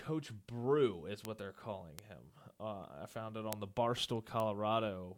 Coach Brew is what they're calling him. Uh, I found it on the Barstool Colorado